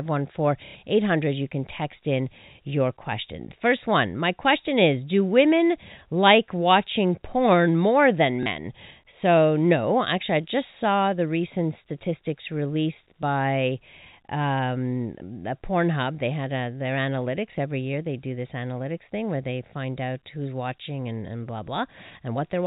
514 800. You can text in your question. First one My question is Do women like watching porn more than men? So, no. Actually, I just saw the recent statistics released by um, Pornhub. They had a, their analytics every year. They do this analytics thing where they find out who's watching and, and blah blah and what they're